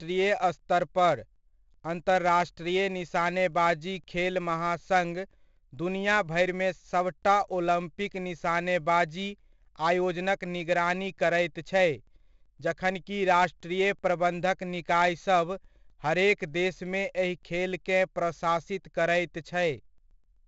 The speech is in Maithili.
स्तर पर, अन्तर्राष्ट्रीय निशानेबाजी खेल महासङ्घ दुनियाभरिमे सभटा ओलम्पिक निशानेबाजी आयोजनक निगरानी करैत छै, जखनकि राष्ट्रीय प्रबन्धक निकायसभ हरेक देशमे एहि खेलकेँ प्रशासित करैत छै।